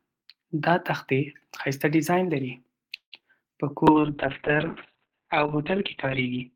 دا تختې ښایسته ډیزاین لري. په کور، دفتر او هوټل کې کارېږي.